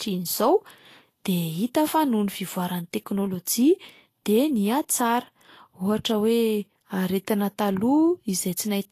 izao de hita fa nohon'ny fivoaran'ny teknôlôjia de nihatsara, ohatra hoe aretina taloha izay tsy nahitana